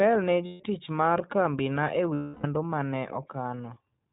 imel ne jatich mar kambi na ewi mwandu mane okano .